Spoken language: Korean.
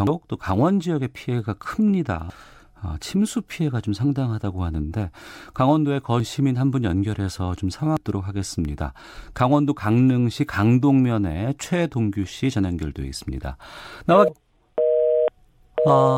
경북 쪽또 강원 지역의 피해가 큽니다. 아, 침수 피해가 좀 상당하다고 하는데 강원도에 거주하고 시민 한 분 연결해서 좀 상황을 듣도록 하겠습니다. 강원도 강릉시 강동면에 최동규 씨전화연결되어 있습니다. 나와 아,